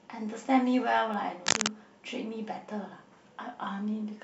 understand me well lah and also treat me better lah I I mean